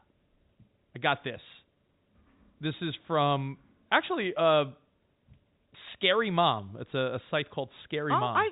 I got this. This is from actually uh, Scary Mom. It's a, a site called Scary oh, Mom. I,